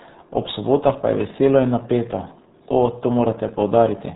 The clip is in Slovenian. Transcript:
Ob sobotah pa je veselo in napeto: 'O, to morate poudariti!